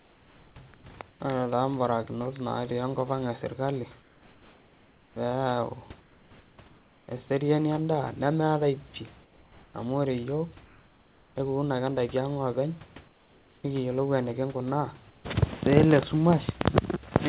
Ore taa mbarakinot natiii nkopang esirkali peyau eseriani endaa, nemeetae pii amu ore iyook ekiun ake indaki aang' oopeny, nikiyiolou enikinkunaa pe esumash